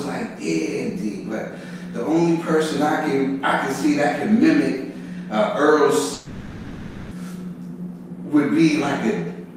like, yeah, D. But the only person I can I can see that can mimic uh, Errol would be like a